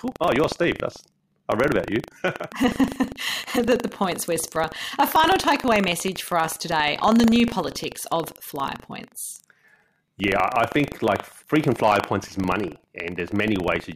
cool. Oh, you're Steve. That's I read about you. the, the Points Whisperer. A final takeaway message for us today on the new politics of flyer points. Yeah, I think like freaking flyer points is money, and there's many ways to